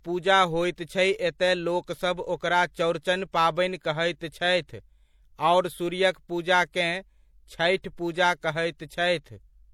पूजा होइत छै एतय लोकसब ओकरा चौरचन पाबनि कहैत छथि, आओर सूर्यक पूजाकेँ छठि पूजा कहैत छथि।